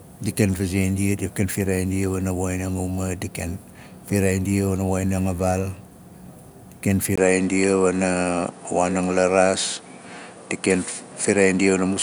di ken fazai ndia ken firaai ndia wana woxin ing a uma di ken firaai ndia wana waan aang laraas ki ken firaai ndia wana mun